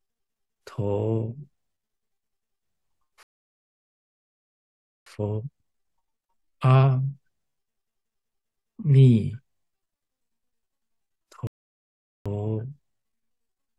陀佛，阿弥陀